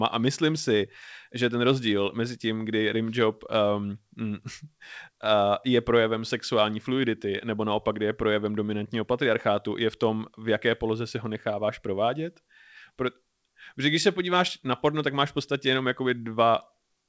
a myslím si, že ten rozdíl mezi tím, kdy rimjob um, ehm, mm, uh, je projevem sexuální fluidity nebo naopak, kdy je projevem dominantního patriarchátu, je v tom, v jaké poloze si ho necháváš provádět. Pro, Protože když se podíváš na porno, tak máš v podstatě jenom jakoby dva